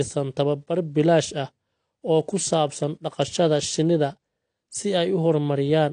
tiirsan tababar bilaash ah oo ku saabsan dhaqashada shinida si ay u horumariyaan